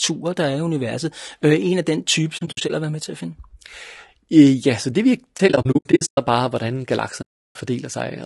strukturer, der er i universet. Øh, en af den type, som du selv har været med til at finde. Øh, ja, så det vi taler om nu, det er så bare, hvordan galakserne fordeler sig.